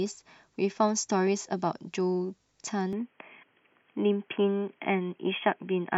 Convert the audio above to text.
we found stories about Zhou Can Lim Pin and Ishak Bin